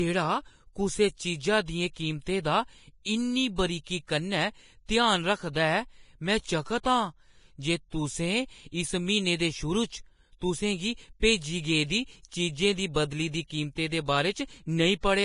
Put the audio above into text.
जेह्‌ड़ा कुसै चीजा दियें कीमतें दा इन्नी बारीकी कन्नै ध्यान रखदा ऐ, में चकत आं जे तुसें इस म्हीने दे शुरू च तुसें गी भेजी गेदी चीजें दी बदली दी कीमतें दे बारे च नेईं पढ़ेआ।